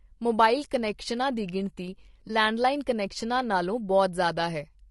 Mobile ਕੁਨੈਕਸ਼ਨਾਂ ਦੀ ਗਿਣਤੀ ਲੈਂਡਲਾਈਨ ਕੁਨੈਕਸ਼ਨਾਂ ਨਾਲੋਂ ਬਹੁਤ ਜ਼ਿਆਦਾ ਹੈ।